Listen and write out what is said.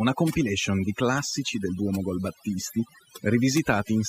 una compilation di classici del Duomo Gol Battisti rivisitati in